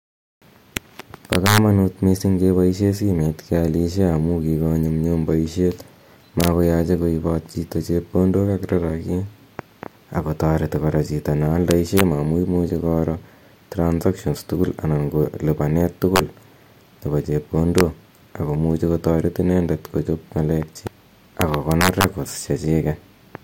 . Po kamanut missibg' kepaishe simet kealishe amu kikonyumnyum poishet. Makoyache koipat chito chepkondok ak rarakik ako tareti kora chito ne aldaishe amu imuchi koro transactions tugul anan ko lipanet tugul nepo chepkondok ako muchi kotaret inendet kochop ng'alekchik ak kokonor records chechiket.